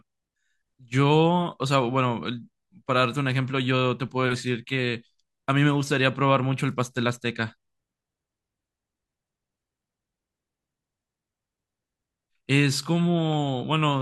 Yo, o sea, bueno, el- para darte un ejemplo, yo te puedo decir que a mí me gustaría probar mucho el pastel azteca. Es como, bueno,